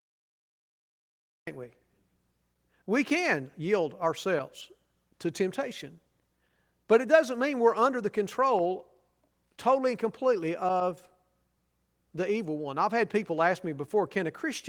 can't we? We can yield ourselves to temptation. But it doesn't mean we're under the control totally and completely of the evil one. I've had people ask me before can a Christian